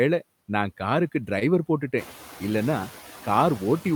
வேள, நான் காருக்கு டிரைவர் போட்டுட்டேன், இல்லனா கார் ஓட்டி